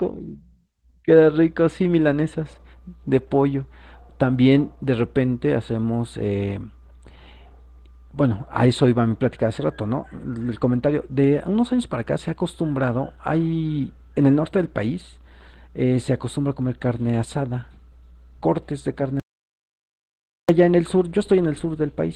Queda rico, sí, milanesas de pollo. También de repente hacemos eh, bueno, a eso iba mi plática de hace rato, ¿no? El comentario de unos años para acá se ha acostumbrado, hay en el norte del país eh, se acostumbra a comer carne asada cortes de carne ya en el sur, yo estoy en el sur del país,